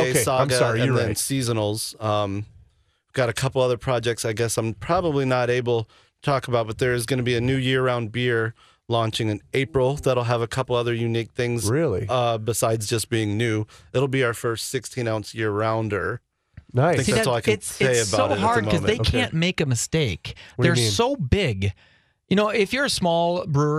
EPA okay. Saga, I'm sorry, you're and then right. seasonals. Um, got a couple other projects. I guess I'm probably not able to talk about, but there is going to be a new year round beer launching in April that'll have a couple other unique things. Really? Uh, besides just being new, it'll be our first 16 ounce year rounder. Nice. I think See, that's that, all I can it's, say it's about so it. It's so hard because they okay. can't make a mistake. What They're so big you know, if you're a small brewery,